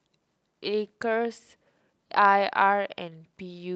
Acres I R and P U